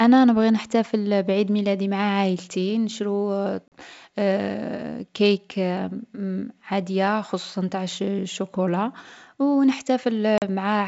أنا نبغي نحتفل بعيد ميلادي مع عايلتي. نشرو كيك مـ عادية خصوصا تاع الشـ الشوكولا و نحتفل مع